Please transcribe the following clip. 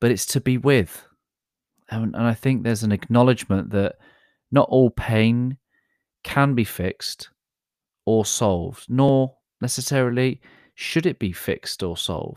but it's to be with. And, and I think there's an acknowledgement that not all pain can be fixed or solved, nor necessarily should it be fixed or solved.